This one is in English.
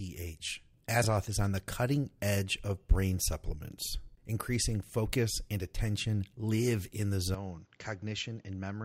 T H. Azoth is on the cutting edge of brain supplements increasing focus and attention, live in the zone, cognition and memory